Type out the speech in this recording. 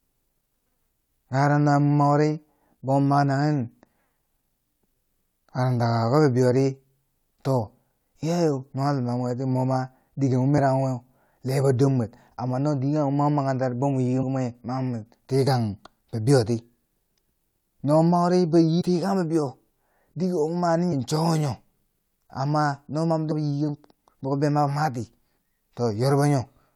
gara na mo mauri, bo ma nanghen karantakako ki bibeiyo to iyaye nuwa luma mweko ti mo ma dike mo meranghu we leebo dor mwer, amma no dii kangheri mo mau makaranta ri, bo mo yiiken moki ma mwa tikang bibeiyo ti, no mo mauri bo yii tikang bibeiyo, dike mo mani nyeu, cho wo nyo, amma mam ri mo yiiken, moki be mani ba mati, to yorbo nyo.